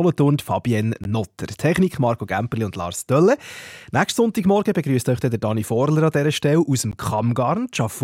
Solothurn Fabienne Notter. Technik Marco Gemperli und Lars Dölle. Nächsten Sonntagmorgen begrüßt euch der Dani Vorler an dieser Stelle aus dem Kammgarn, Schaffhausen.